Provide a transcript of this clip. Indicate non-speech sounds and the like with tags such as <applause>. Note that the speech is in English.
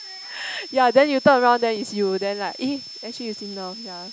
<breath> ya then you turn around then it's you then like eh actually you slim down ya